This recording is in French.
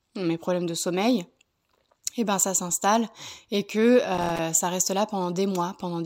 mes problèmes de sommeil, eh ben ça s'installe et que euh, ça reste là pendant des mois, pendant